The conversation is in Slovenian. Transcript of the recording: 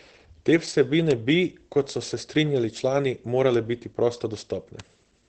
Te vsebine bi, kot so se strinjali člani, morale biti prosto dostopne.